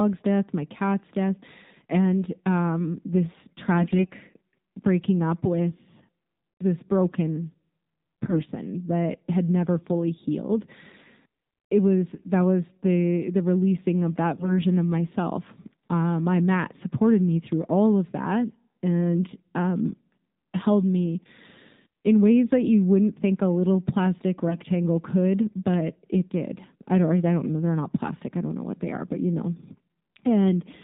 death my cat's death and um, this tragic breaking up with this broken person that had never fully healed it was that was the the releasing of that version of myself uh, my mat supported me through all of that and um, held me in ways that you wouldn't think a little plastic rectangle could, but it did. I don't, I don't know. They're not plastic. I don't know what they are, but you know. And